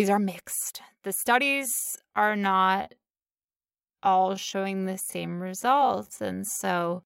are mixed. The studies are not all showing the same results. And so